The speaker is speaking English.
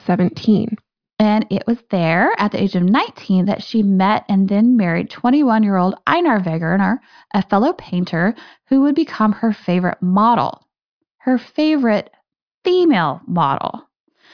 17. And it was there at the age of 19 that she met and then married 21 year old Einar Wegener, a fellow painter who would become her favorite model, her favorite female model.